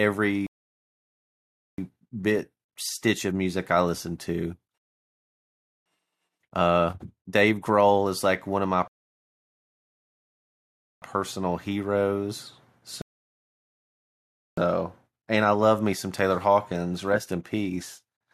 every bit stitch of music I listen to. Uh, Dave Grohl is like one of my personal heroes. So, and I love me some Taylor Hawkins. Rest in peace.